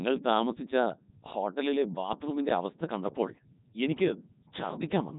ഞങ്ങള്‍ താമസിച്ച ഹോട്ടലിലെ ബാത്ത്‌റൂമിന്റെ അവസ്ഥ കാണ്ടപ്പോള്‍ എനിക്ക് ഛര്‍ദ്ദിക്കാന്‍ വന്നു